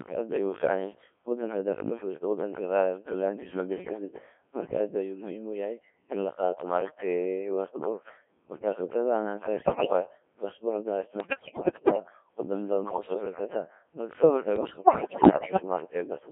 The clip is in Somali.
aad ayu ufican yahaay wadanka hadad kadofi rabtit wadan kale adhi rabtit laantis mabixi kartit, marka aad ayu muhim yahay in laqato maaragtaye pastpor marka qibradhaha aniga anka haysto waxawaye, pastpor hada haysato melkasto ad mari karta wadama badhan bad usafri karta marka safarkaba igu sodacayo hadan arko pastpor.